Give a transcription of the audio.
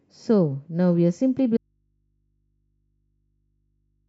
so now we're simply building